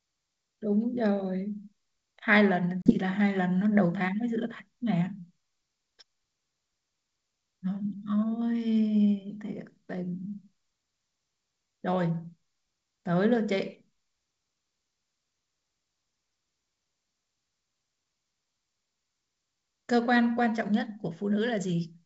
đúng rồi hai lần chị là hai lần nó đầu tháng với giữa tháng nè ôi thiệt tình rồi tới lượt chị cơ quan quan trọng nhất của phụ nữ là gì